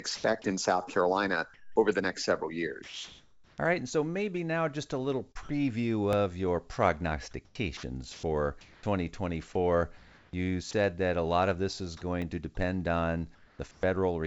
expect in South Carolina over the next several years. All right, and so maybe now just a little preview of your prognostications for 2024. You said that a lot of this is going to depend on the Federal